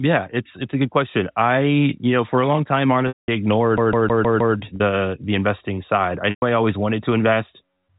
Yeah, it's it's a good question. I, you know, for a long time, honestly, ignored the the investing side. I I always wanted to invest.